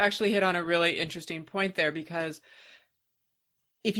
actually hit on a really interesting point there because if